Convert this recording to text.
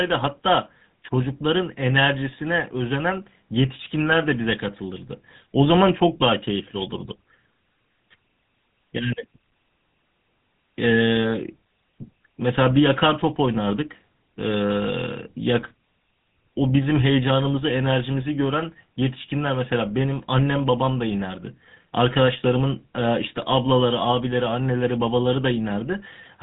Hatta çocukların enerjisine özenen yetişkinler de bize katılırdı. O zaman çok daha keyifli olurdu. Yani e, mesela bir yakar top oynardık. E, yak, O bizim heyecanımızı, enerjimizi gören yetişkinler mesela benim annem babam da inerdi. Arkadaşlarımın e, işte ablaları, abileri, anneleri, babaları da inerdi.